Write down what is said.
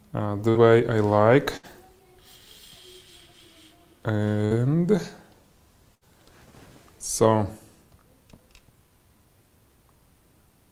uh, the way I like and so